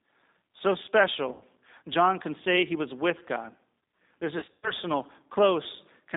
So special, John can say he was with God. There's this personal, close